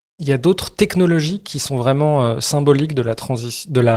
y a d'autres technologies qui sont vraiment symboliques de la, de